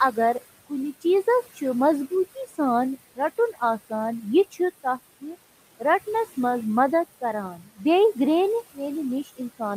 کُنہِ چیزٕ یا موضوع پیٹھہٕ لائٹ ایکہِ یا زیادٕہ لینزٕ کہِ ذریعہِ کیمراہس منز گزران۔ لینس چھِ گاشَس کیمراہَس منٛز ذخیرٕ کرنہٕ آمٕژ فلمہِ